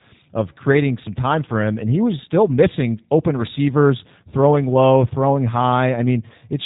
of creating some time for him, and he was still missing open receivers, throwing low, throwing high. I mean, it's